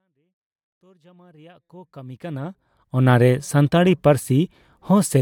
ᱨᱮ ᱛᱚᱨᱡᱚᱢᱟ ᱨᱮᱭᱟᱜ ᱠᱚ ᱠᱟᱹᱢᱤ ᱠᱟᱱᱟ ᱾ ᱚᱱᱟᱨᱮ ᱥᱟᱱᱛᱟᱲᱤ ᱯᱟᱹᱨᱥᱤ ᱦᱚᱸ